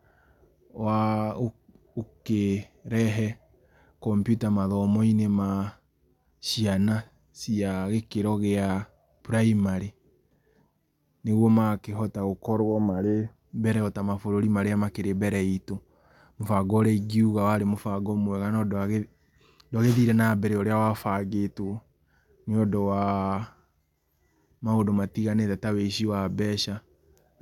wa, ũkĩrehe kompiuta mathomo-inĩ ma ciana cia gĩkĩro kĩa primary, nĩguo magakĩhota gũkorwo marĩ mbere ota mabũrũri marĩa makĩrĩ mbere itũ, mũbango ũrĩa ingĩuga warĩ mũbango mwega, no ndwagĩthire na mbere ũrĩa wabangĩtwo, nĩ ũndũ wa maũndũ matiganĩte ta wĩici wa mbeca